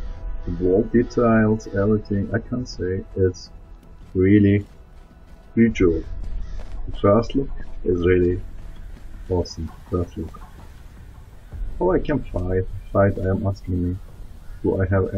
The wall details, everything, I can say it's really visual. The first look is really awesome. First look. Oh, I can fight. Fight, I am asking me. Do I have